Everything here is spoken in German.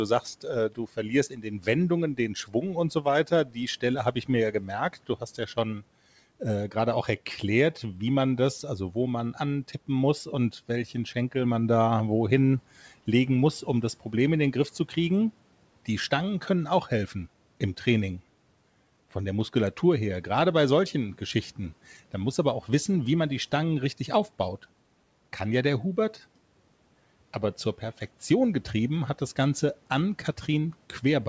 sagst, äh, du verlierst in den Wendungen den Schwung und so weiter, die Stelle habe ich mir ja gemerkt. Du hast ja schon äh, gerade auch erklärt, wie man das, also wo man antippen muss und welchen Schenkel man da wohin legen muss, um das Problem in den Griff zu kriegen. Die Stangen können auch helfen im Training von der Muskulatur her, gerade bei solchen Geschichten. Da muss aber auch wissen, wie man die Stangen richtig aufbaut. Kann ja der Hubert? aber zur Perfektion getrieben hat das Ganze an Katrin Querbach,